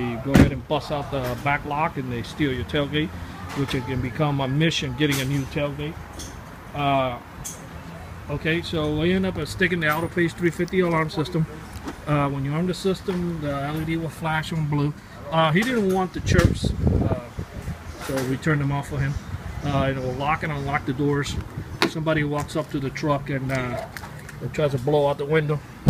go ahead and bust out the back lock and they steal your tailgate, which can become a mission getting a new tailgate. Okay, so we end up sticking the auto 350 alarm system. Uh, when you arm the system, the LED will flash on blue. Uh, he didn't want the chirps, uh, so we turned them off for him. Uh, it will lock and unlock the doors. Somebody walks up to the truck and uh, tries to blow out the window. The